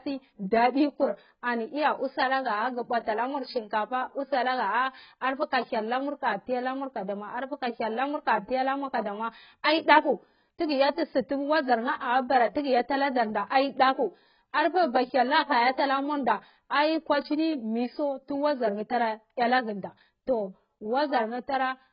dadi ani iya uselaka ku butenar shinkafa useleka arb ka hyel nake ka taina mur damwa, ma arbe ka hyel nawur ka tainanur damwa, ai daku ini sinam tu wasa ada bara duk tai ki ku alatar da, anjia bal hyel namurduku etlamurda kwajini misu ada nan dudar dakarda, dar